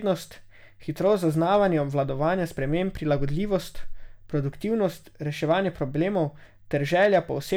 doslednost, hitrost zaznavanja in obvladovanja sprememb, prilagodljivost, produktivnost, reševanje problemov ter želja po